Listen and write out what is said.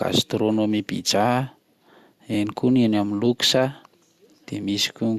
gastronomie pizza, eny koa ny eny amin'ny looks, de misy konko